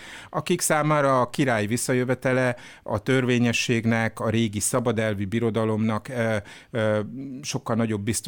akik számára a király visszajövetele a törvényességnek, a régi szabadelvi birodalomnak e, e, sokkal nagyobb